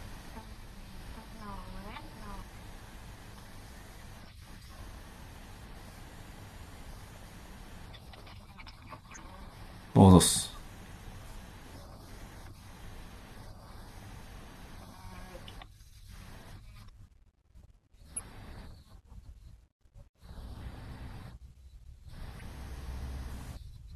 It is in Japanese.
あ、そうす。